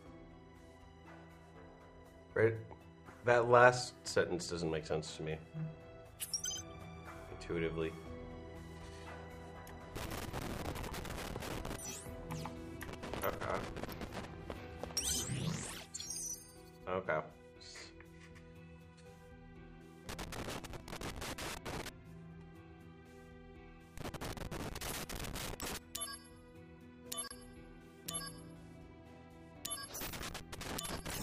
Right? That last sentence doesn't make sense to me. Intuitively.